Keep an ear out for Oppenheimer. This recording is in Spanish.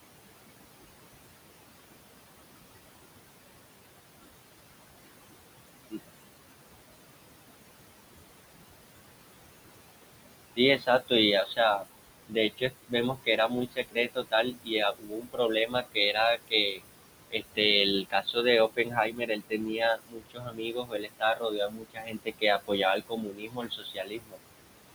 Sí, exacto, y o sea, de hecho es- vemos que era muy secreto tal y ah, hubo un problema que era que este el caso de Oppenheimer, él tenía muchos amigos, él estaba rodeado de mucha gente que apoyaba el comunismo, el socialismo